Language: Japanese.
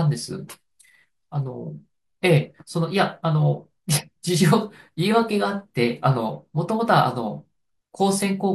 んです。あの、ええ、その、いや、あの、事情、言い訳があって、あの、もともとは、あの、高専高